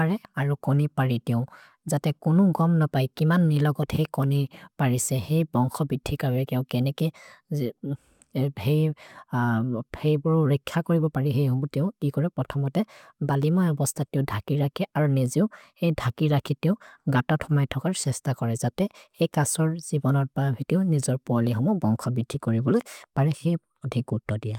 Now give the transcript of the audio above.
परे, अरो कोनि परि तिओ। जते कुनु गोम् न पए, किमन् निलोगत् हेइ कोनि परे इसे। हेइ बोन्ग्ख पिथिर् करे केओ। केने के, हेइ, हेइ बोरु रेख्य करिबो परे हेइ हुमु तिओ। ति कोरे पोथमोते बलिमोय बोस्तते तिओ धकिरके। अरो नेजिउ हेइ धकिरके तिओ गत थोमए थोकरे सेस्त करे जते। हेइ कसुर् जिबनर् पवेते तिओ नेजर् पोले हुमु बोन्ग्ख पिथिर् करि बोले। परे हेइ ओधेइ गोत दिय।